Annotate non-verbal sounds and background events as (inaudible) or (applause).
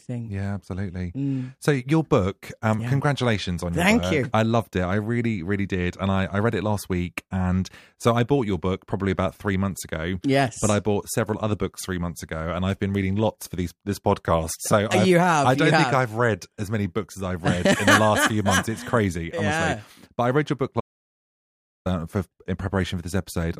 thing. Yeah, absolutely. Mm. So your book, um, yeah. congratulations on your thank work. you. I loved it. I really, really did, and I, I read it last week, and so I bought your book probably about three months ago. Yes, but I bought several other books three months ago, and I've been reading lots for these this podcast. So i you have. I don't think have. I've read as many books as I've read in the last few months. It's (laughs) crazy, honestly. Yeah. But I read your book uh, for in preparation for this episode,